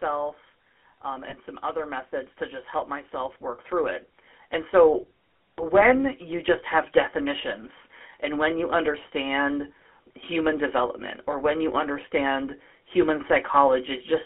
myself um, and some other methods to just help myself work through it. And so when you just have definitions and when you understand human development or when you understand human psychology just